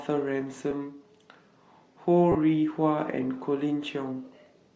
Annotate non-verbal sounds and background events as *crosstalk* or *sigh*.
Ransome *noise* Ho Rih Hwa and Colin Cheong